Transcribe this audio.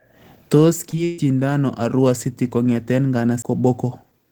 Tos kiityindano Arua city kongeten nganasetab koboko ?